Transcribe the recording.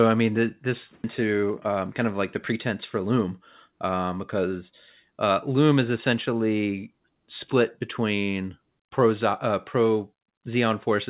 I mean, th- this into um, kind of like the pretense for Loum, um, because uh, Loum is essentially split between pro uh, pro Zeon forces